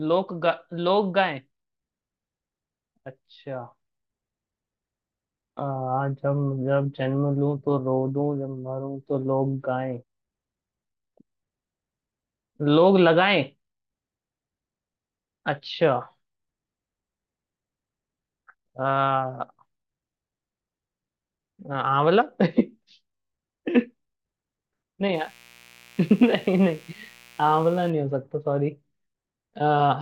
लोग गा, लोग गाएं अच्छा आ, जब जब जन्म लूं तो रो दूं जब मरूं तो लोग गाएं लोग लगाएं अच्छा आ, आंवला नहीं यार नहीं नहीं आंवला नहीं हो सकता सॉरी आ,